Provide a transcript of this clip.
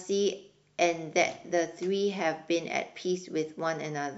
diplomacy and that the three have been at peace with one another